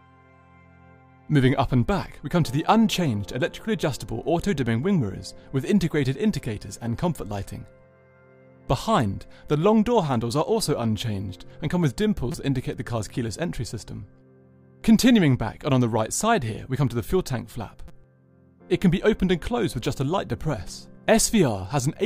Moving up and back, we come to the unchanged electrically adjustable auto-dimming wing mirrors with integrated indicators and comfort lighting. Behind, the long door handles are also unchanged and come with dimples that indicate the car's keyless entry system. Continuing back and on the right side here, we come to the fuel tank flap. It can be opened and closed with just a light depress. SVR has an